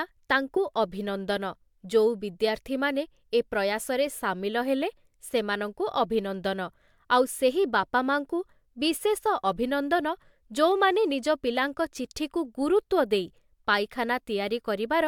ତାଙ୍କୁ ଅଭିନନ୍ଦନ, ଯୋଉ ବିଦ୍ୟାର୍ଥୀମାନେ ଏ ପ୍ରୟାସରେ ସାମିଲ ହେଲେ ସେମାନଙ୍କୁ ଅଭିନନ୍ଦନ, ଆଉ ସେହି ବାପା ମାଆଙ୍କୁ ବିଶେଷ ଅଭିନନ୍ଦନ ଯେଉଁମାନେ ନିଜ ପିଲାଙ୍କ ଚିଠିକୁ ଗୁରୁତ୍ୱ ଦେଇ ପାଇଖାନା ତିଆରି କରିବାର